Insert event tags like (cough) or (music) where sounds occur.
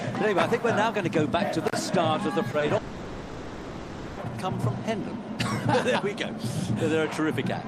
anyway, I think we're now going to go back to the start of the parade come from Hendon. (laughs) there we go. They're a terrific act.